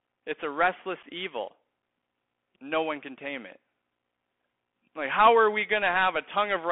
It's a restless evil. No one can tame it. Like, how are we going to have a tongue of